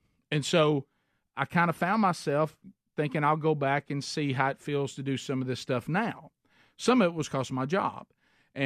And so I kind of found myself thinking I'll go back and see how it feels to do some of this stuff now. Some of it was because of my job.